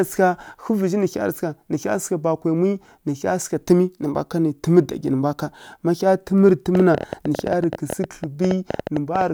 hya rǝ sǝgha ba kwa yamwi nǝ hya sǝgha tǝmi nǝ mbwa ká tǝmǝ dagyi nǝ mbwa ká má hya tǝmǝrǝ tǝm na nǝ hya rǝ kǝsǝ kǝdlyiɓǝ nǝ mbwa rǝ